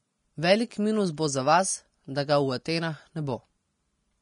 Velik minus bo za vas, da ga v Atenah ne bo.